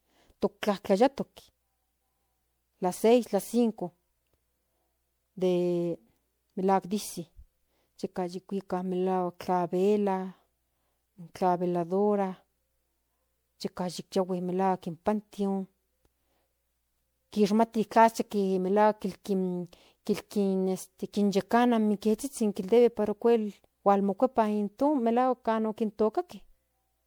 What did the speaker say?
toktlajtlayatokl las 6 las 5 de mlahuak de izi yeka yikuika melahuka tla vela tla veladora yeka tla yiyahue meelahuak akin panteón kishmati tlacha in melahuak kin kin este yikinekana in mikizhizhin kin debe pero okual hualmakuepa in ikon malguak kan kintokake